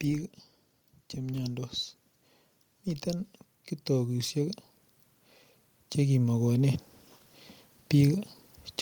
bik chemiondos miten kitokushek chekimokonen bik